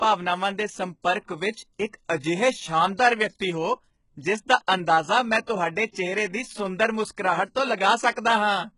ਭਾਵਨਾਵਾਂ ਦੇ ਸੰਪਰਕ ਵਿੱਚ ਇੱਕ ਅਜਿਹੇ ਸ਼ਾਨਦਾਰ ਵਿਅਕਤੀ ਹੋ ਜਿਸ ਦਾ ਅੰਦਾਜ਼ਾ ਮੈਂ ਤੁਹਾਡੇ ਚਿਹਰੇ ਦੀ ਸੁੰਦਰ ਮੁਸਕਰਾਹਟ ਤੋਂ ਲਗਾ ਸਕਦਾ ਹਾਂ।